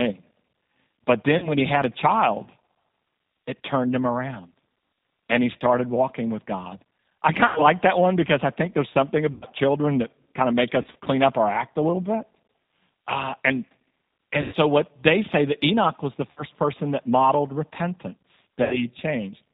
But then when he had a child, it turned him around and he started walking with God. I kind like that one because I think there's something about children that kind of make us clean up our act a little bit. Uh, and, and so, what they say that Enoch was the first person that modeled repentance, that changed.